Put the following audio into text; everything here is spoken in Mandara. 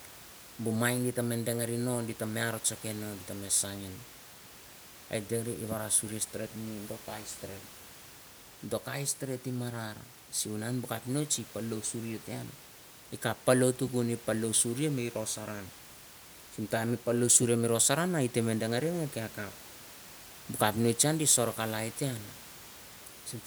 bu mai di ta me dengari no di te me ar tseke no. di ta me sa ngen nom et deri i varasuri mi dodo kai stret. do kai stret i marar, sivunan bu kapinots i palo suri te an, i kap palo tukon, e palo suri mi rosar an. Sim taim i palo suri mi rosar an it te e me dengaria nge kap bu kapinots an di sor kalai te an. Sim